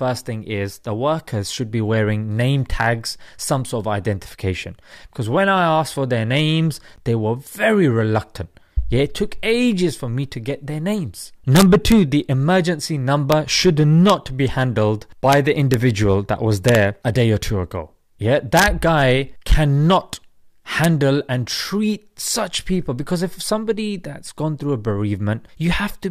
first thing is the workers should be wearing name tags, some sort of identification. Because when I asked for their names, they were very reluctant. Yeah, it took ages for me to get their names. Number two, the emergency number should not be handled by the individual that was there a day or two ago. Yeah, that guy cannot handle and treat such people because if somebody that's gone through a bereavement, you have to